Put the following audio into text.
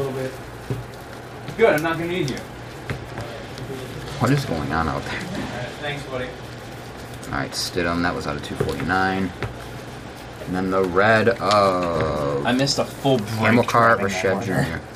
little bit. Good, I'm not gonna need you. What is going on out there? thanks, buddy. Alright, Stidham, that was out of 249. And then the red of... I missed a full break. Hamilcar Rashad Jr.